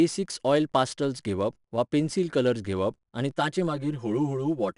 basics oil pastels घेवप वा pencil colours घेवप आनी तांचे मागीर हळू हळू वॉटर